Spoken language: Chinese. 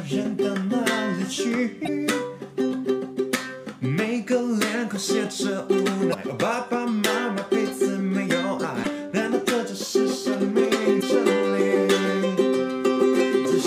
人到哪里去？每个脸孔写着无奈，爸爸妈妈。